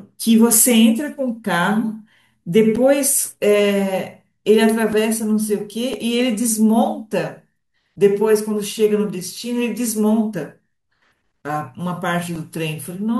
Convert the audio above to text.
Que você entra com o carro, depois é, ele atravessa não sei o quê e ele desmonta. Depois, quando chega no destino, ele desmonta a- uma parte do trem. Eu Falei,